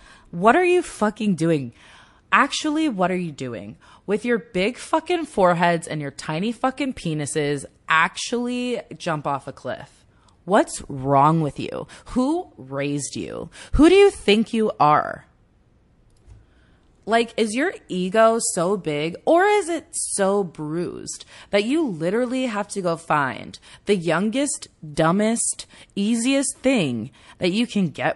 What are you fucking doing? Actually, what are you doing? With your big fucking foreheads and your tiny fucking penises, actually jump off a cliff. What's wrong with you? Who raised you? Who do you think you are? Like, is your ego so big or is it so bruised that you literally have to go find the youngest, dumbest, easiest thing that you can get